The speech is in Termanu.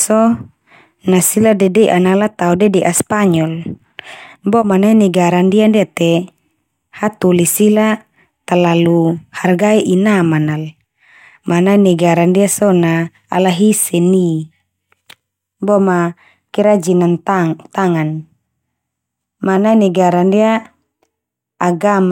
so, na sila dede'an na ala tao dede'a Spanyol Bo ma nai negara ndia-ndia te hatoli sila talalu hargai inaman nal, ma nai negara ndia so na ala hi seni, boma kerajinan tang tangan. Ma nai negara ndia agama